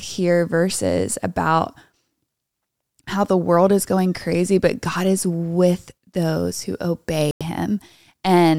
hear verses about how the world is going crazy, but God is with those who obey him. And